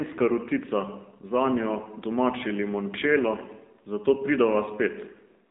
vinska rutica, zanjo domači limončelo, zato prideva spet!